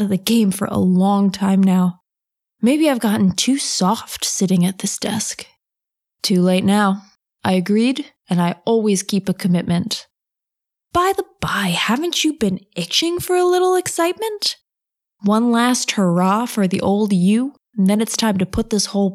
of the game for a long time now. Maybe I've gotten too soft sitting at this desk. Too late now. I agreed, and I always keep a commitment. By the by, haven't you been itching for a little excitement? One last hurrah for the old you, and then it's time to put this whole